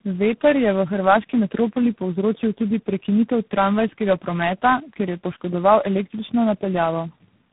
Veter je v hrvaški metropoli povzročil tudi prekinitev tramvajskega prometa, ker je poškodoval električno napeljavo.